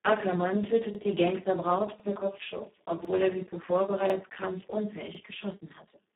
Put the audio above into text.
Ackerman tötet die „Gangsterbraut“ per Kopfschuss, obwohl er sie zuvor bereits kampfunfähig geschossen hatte.